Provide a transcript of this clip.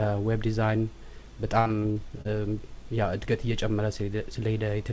የዌብ ዲዛይን በጣም ያ እድገት እየጨመረ ስለሄደ